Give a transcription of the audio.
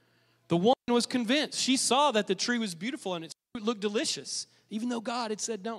The woman was convinced. She saw that the tree was beautiful and its fruit looked delicious, even though God had said don't.